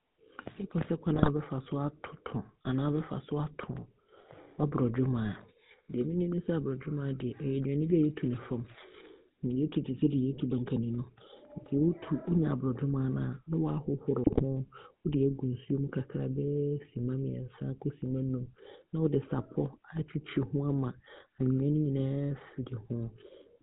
Bɛkasɛ kwane a wobɛfa so ato anaa atoto w'abrɔdwomaa a, deɛ menim ne sɛ abrɔdwomaa deɛ ɛyɛ aduane bi a yɛtu no fam, yɛ tu no te sɛ deɛ yɛɛtu mankani wɔ fam no, nti wotu, wonya abrɔdwomaa no a na waahohoro ho na wode aagu nsuom kakra bɛyɛɛ sima mmiɛnsa ɛbɛkɔ sima num ,na wode sapɔ aatwitwi ho ama anweaa no nyinaa afiri ho, wo